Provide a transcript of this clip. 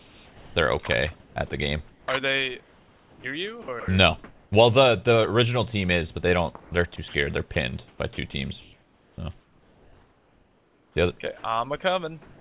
they're okay at the game. Are they near you or? No. Well, the the original team is, but they don't. They're too scared. They're pinned by two teams. So. The other. Okay, I'm a coming.